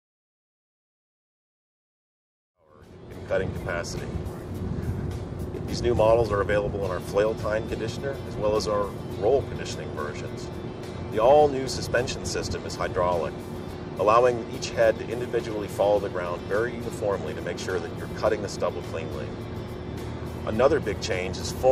That brings to the table nearly 40 acres per hour cutting capacity. These new models are available in our flail tine conditioner as well as our roll conditioning versions. The all-new suspension system is hydraulic, allowing each head to individually follow the ground very uniformly to make sure that you're cutting the stubble cleanly. Another big change is full